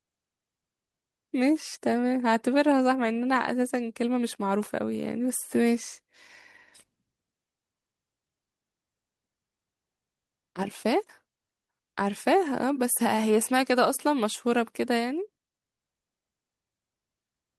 مش تمام هعتبرها صح مع ان انا اساسا كلمة مش معروفة قوي يعني بس ماشي عارفاه عارفاها آه، بس ه- هي اسمها كده اصلا مشهورة بكده يعني